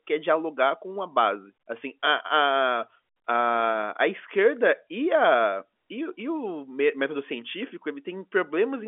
que é dialogar com uma base. Assim, a, a, a, a esquerda e a, e, e, o método científico ele tem problemas